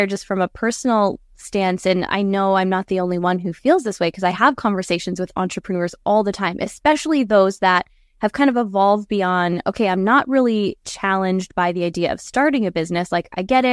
just from a personal stance and I know I'm not the only one who feels this way because I have conversations with entrepreneurs all the time, especially those that have kind of evolved beyond, okay, I'm not really challenged by the idea of starting a business. Like I get